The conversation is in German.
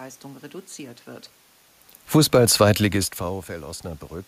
reduziert wird. Fußball-Zweitligist VfL Osnabrück